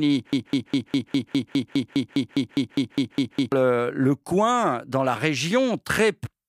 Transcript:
le, coin, dans la région très